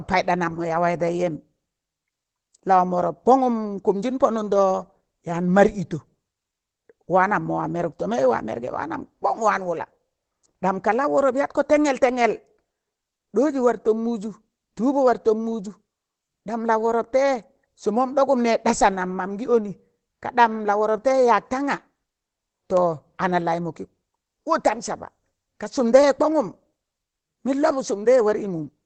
paịɗa nam mọ ta ya waị taịzẹm lawọm wọrọpụn kọngum kụmzịn pọ nụndọ yaan mar ịtọ wannam ma mẹrụk tọ maeị wa yaazọ waanam kan waan wụla ɗam ka laụ worop yatkọ tẹngẹl tẹngẹl, ɗọzị war tọm mụzụ tụụbọ war tọm mụzụ ɗam laụ wọrọp taịzẹ sụmọn ɗọgụ nẹ ɗasa nam mam gị ọnọ kaɗam laụ wọrọp taịzẹ yaag tanga, to ana laịmụ kịwụtụm saba, ka sụm taịzẹ kongụm mịn lọbụ sụm taịzẹ war ịmụm,